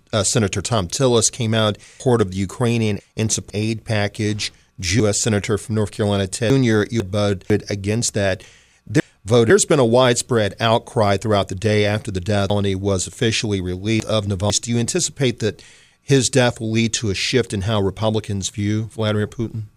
uh, Senator Thom Tillis came out in support of the Ukrainian aid package. Junior U.S. Senator from North Carolina, Ted Budd, voted against that. There's been a widespread outcry throughout the day after the death of Navalny was officially released. Do you anticipate that his death will lead to a shift in how Republicans view Vladimir Putin?